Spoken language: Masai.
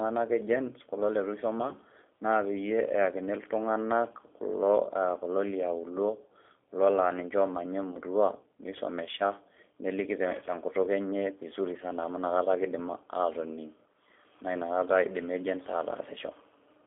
iltung'anak Agents kulo litu isoma naa peyie eyakini iltung'anak kulo le aulo kulo laa ninje oomanya emurua misomesha, neliki te nkutuk enye vizuri sana amu inakata ake idim atoning' naa inakata idim Aagents ataasisho.